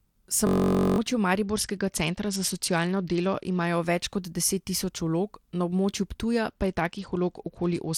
Samo območju mariborskega centra za socialno delo imajo več kot deset tisoč vlog, na območju Ptuja pa je takih vlog okoli